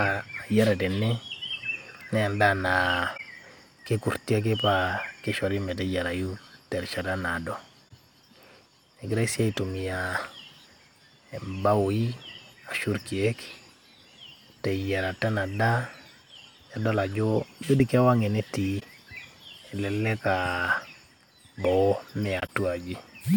nayiara tene nee endaa naa kekurrti ake paa kishori meteyiarayu terishata naado egirae sii aitumia imbaoi ashu irkiek teyiarata ena daa adol ajo ijio dii kewang enetii elelek aa boo mee atua aji